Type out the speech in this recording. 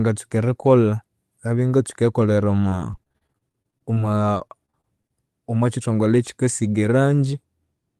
owangatsuka erikolha, nabya ingakolera omwa omwakyithongole ekyikasiga e ranji